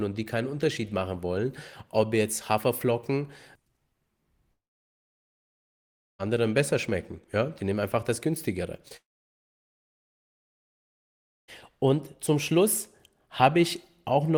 und die keinen Unterschied machen wollen, ob jetzt Haferflocken anderen besser schmecken. Ja, die nehmen einfach das günstigere. Und zum Schluss habe ich auch